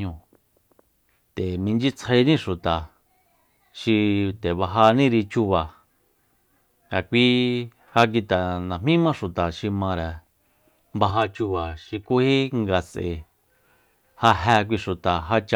nde minchyitsjaení xuta xi nde bajaníri chuba ja kui ja nguite najmíma xuta xi mare baja chuba xukují nga s'ae ja je kui xuta jacha